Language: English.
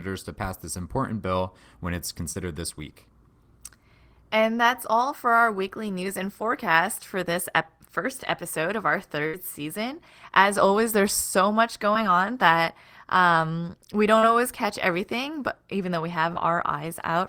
senators to pass this important bill when it's considered this week. And that's all for our weekly news and forecast for this first episode of our third season. As always, there's so much going on that um, we don't always catch everything, but even though we have our eyes out